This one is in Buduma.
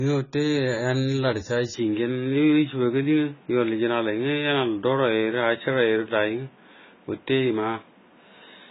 ngwə wute yan lusa cie gyen yu yə cira bagali ngwə yəjanalay ngwə yanal duwarayyarə, acijjjarayyarə dayyay ngwə wate yəma